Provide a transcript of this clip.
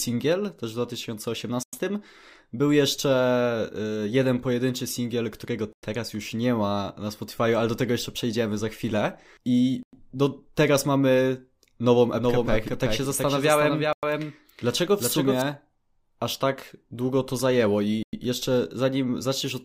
singiel też w 2018 był jeszcze y, jeden pojedynczy singiel, którego teraz już nie ma na Spotify, ale do tego jeszcze przejdziemy za chwilę. I do, teraz mamy nową epkę Pech i tak się zastanawiałem, dlaczego w sumie aż tak długo to zajęło i jeszcze zanim zaczniesz